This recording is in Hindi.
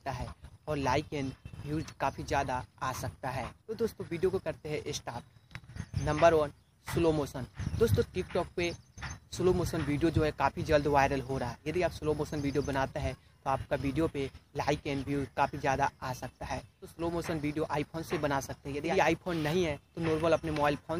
है और लाइक एंड व्यूज काफ़ी ज़्यादा आ सकता है तो दोस्तों वीडियो को करते हैं start number one slow motion दोस्तों टिकटॉक पे स्लो मोशन वीडियो जो है काफ़ी जल्द वायरल हो रहा है यदि आप स्लो मोशन वीडियो बनाते हैं तो आपका वीडियो पे लाइक एंड व्यू काफ़ी ज़्यादा आ सकता है तो स्लो मोशन वीडियो आईफोन से बना सकते हैं यदि आईफोन नहीं है तो नॉर्मल अपने मोबाइल फ़ोन